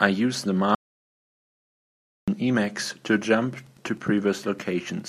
I use the mark in Emacs to jump to previous locations.